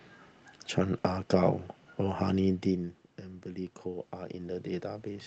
Chan Ah Kow Rohani Din and Billy Koh are in the database